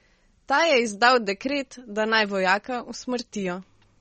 Ta je izdal dekret, da naj vojaka usmrtijo.